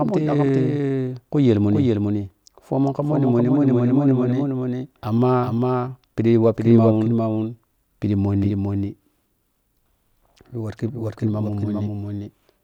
kumun ɗaagham ti kujelmung fahmun ka monni monni monni amma piɗi wakkriyani pii monni wikri wokkrioma monni